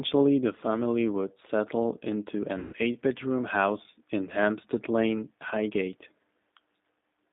Eventually the family would settle into an eight-bedroom house in Hampstead Lane, Highgate.